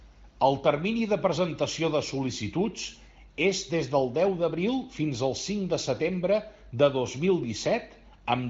El termini de presentació de sol·licituds és des del deu d'abril fins al cinc de setembre de dos mil disset,